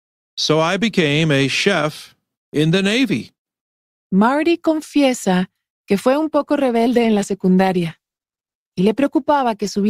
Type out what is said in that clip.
So I became a chef in the Navy. Marty confiesa que fue un poco rebelde en la secundaria y le preocupaba que su